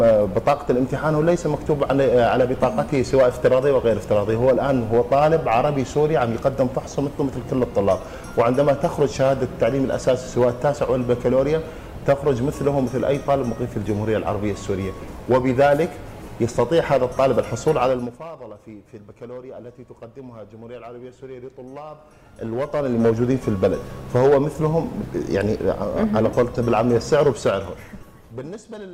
بطاقة الامتحان هو ليس مكتوب على بطاقته سواء افتراضي وغير افتراضي هو الآن هو طالب عربي سوري عم يقدم فحصه مثله مثل كل الطلاب وعندما تخرج شهادة التعليم الأساسي سواء التاسع أو البكالوريا تخرج مثله مثل أي طالب مقيم في الجمهورية العربية السورية وبذلك يستطيع هذا الطالب الحصول على المفاضله في في البكالوريا التي تقدمها الجمهوريه العربيه السوريه لطلاب الوطن الموجودين في البلد فهو مثلهم يعني على قولتنا بالعاميه السعر بسعره بالنسبه